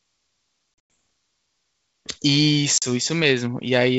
Isso, isso mesmo. E aí